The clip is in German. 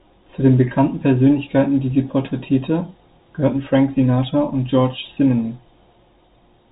Zu den bekannten Persönlichkeiten, die sie porträtierte, gehören Frank Sinatra und Georges Simenon.